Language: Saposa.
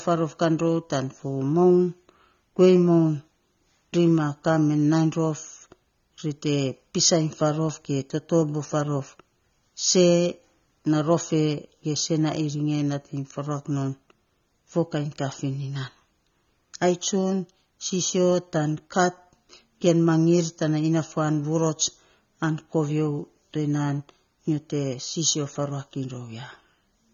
faarof kan rou tan fo moun, guei moun. Ri ma kamen nainy rof, ri te pisainy faarof ge totoboo faarof, se na rof e ge na iring e, nating faruak non, fokiany ka fininan, ai tsun sisio tan kat gen magir tana.